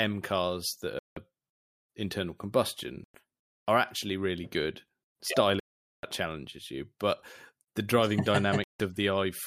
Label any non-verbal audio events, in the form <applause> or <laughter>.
M cars that are internal combustion are actually really good. Styling, that challenges you, but the driving <laughs> dynamics of the